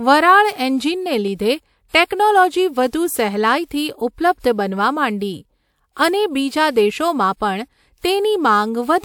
વરાળ એંજીનને લીધે ટેક્નોલોજી વધુ સહેલાઈથી ઉપલબ્ધ બનવા માંડી અને બીજા દેશોમાં પણ તેની માંગ